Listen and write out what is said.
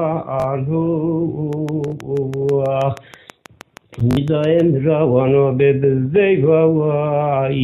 wa anhu Mida emra wa no bebe wa